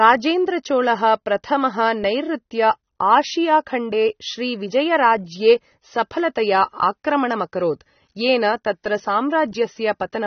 राजेन्द्रचोलः प्रथमः नैऋत्य आशियाखण्डे श्रीविजयराज्ये सफलतया आक्रमणमकरोत्, येन तत्र साम्राज्यस्य पतनम्